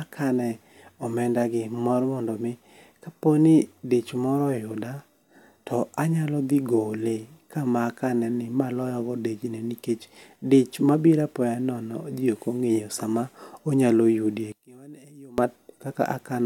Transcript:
akane omendagi mar mondo omi kaponi dich moro oyuda, to anyalo dhi gole kama akaneni ,maloyo go dichni nikech dich mabiro apoya nono ji ok ong'eyo sama onyalo yudi, mano e yo ma ,kaka akano